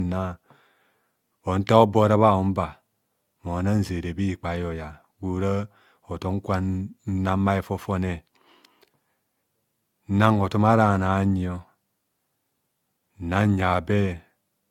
njana bur nta hobo ara bha hun ba mona nzere bhi kpai oyar gwora hotom kwanna bha hefofone nnang hotom ara bhanor anyio nnanyar be